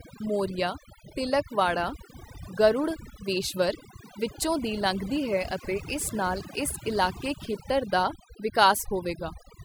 ਮੋਰੀਆ, ਤਿਲਕਵਾੜਾ, ਗਰੁੜਵੇਸ਼ਵਰ ਵਿੱਚੋਂ ਦੀ ਲੰਘਦੀ ਹੈ ਅਤੇ ਇਸ ਨਾਲ ਇਸ ਇਲਾਕੇ ਖੇਤਰ ਦਾ ਵਿਕਾਸ ਹੋਵੇਗਾ।